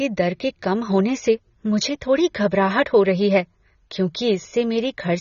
दर के कम होने से मुझे थोड़ी घबराहट हो रही है क्योंकि इससे मेरी खर्च